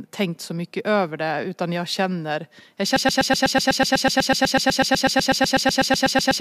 tänkt så mycket över det utan jag känner, jag känner aldrig